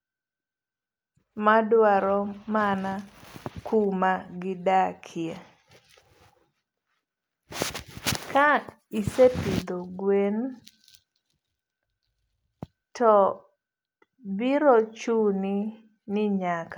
madwaro mana kuma gidakie. Ka isepidho gwen to biro chuni ni nyaka